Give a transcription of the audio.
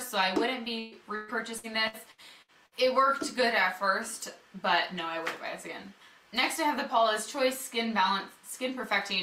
so I wouldn't be repurchasing this. It worked good at first, but no, I wouldn't buy this again. Next I have the Paula's Choice Skin Balance Skin Perfecting